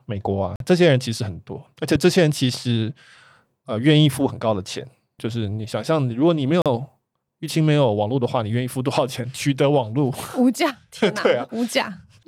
美国啊，这些人其实很多，而且这些人其实呃愿意付很高的钱。就是你想象，如果你没有卫星没有网络的话，你愿意付多少钱取得网络？无价，对啊，无价。